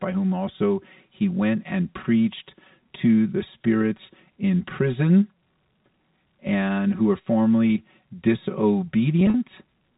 by whom also he went and preached to the spirits in prison and who were formerly disobedient